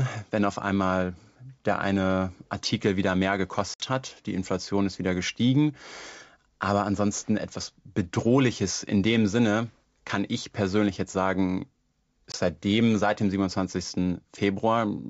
wenn auf einmal der eine Artikel wieder mehr gekostet hat, die Inflation ist wieder gestiegen, aber ansonsten etwas Bedrohliches in dem Sinne, kann ich persönlich jetzt sagen, seitdem, seit dem 27. Februar